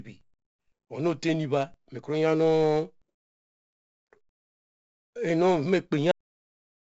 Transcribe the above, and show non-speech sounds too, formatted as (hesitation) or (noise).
vivi onu oteni iva nukru nyonu u (hesitation) onu evon mekpenya